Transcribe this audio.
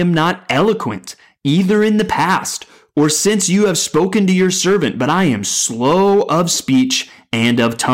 am not eloquent, either in the past or since you have spoken to your servant, but I am slow of speech and of